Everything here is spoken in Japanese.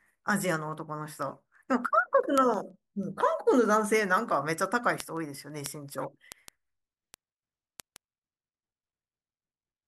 アジアの男の人。でも韓国の、うん韓国の男性なんかはめっちゃ高い人多いですよね、身長。